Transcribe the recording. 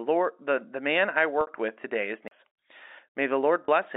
Lord, the, the man I worked with today is May the Lord bless